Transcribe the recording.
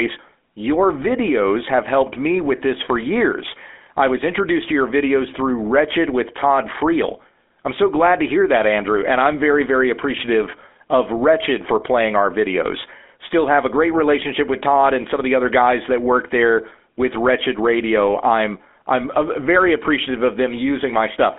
your videos have helped me with this for years. I was introduced to your videos through Wretched with Todd Friel. I'm so glad to hear that, Andrew, and I'm very, very appreciative of Wretched for playing our videos. Still have a great relationship with Todd and some of the other guys that work there with Wretched Radio. I'm I'm uh, very appreciative of them using my stuff.